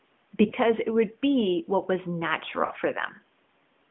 because it would be what was natural for them.